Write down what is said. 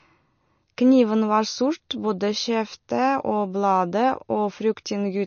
Kniven var sort, både skjeftet og bladet, og fryktinngytende